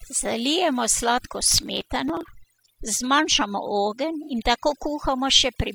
Zalijemo s sladko smetano, zmanjšamo ogenj in tako kuhamo še